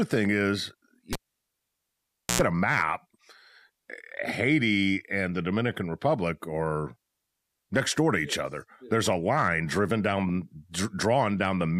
thing is, you at a map, Haiti and the Dominican Republic are next door to each other. There's a line driven down, d- drawn down the